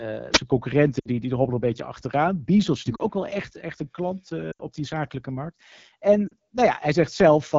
eh, zijn concurrenten die, die er hobbelen een beetje achteraan. Bezos is natuurlijk ook wel echt, echt een klant eh, op die zakelijke markt. En nou ja, hij zegt zelf